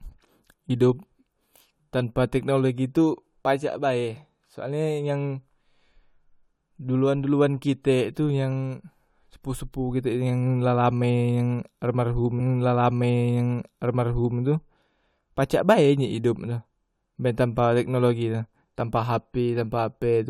idop, tanpa teknologi tu pacak bae, soalnye yang duluan- duluan kite tu yang sepuh- sepuh kite tu yang almarhum- almarhum tu pacak bae nye idop tu men tanpe teknologi tu, tanpa hp tanpa ape